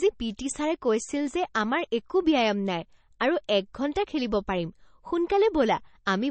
আজি P T ছাৰে কৈছিল যে আমাৰ একো ব্যায়াম নাই আৰু এক ঘণ্টা খেলিব পাৰিম! সোনকালে ব'লা আমি